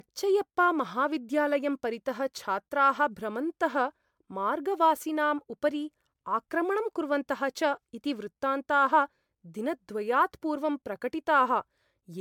पचैयप्पामहाविद्यालयं परितः छात्राः भ्रमन्तः, मार्गवासिनाम् उपरि आक्रमणं कुर्वन्तः च इति वृत्तान्ताः दिनद्वयात् पूर्वं प्रकटिताः,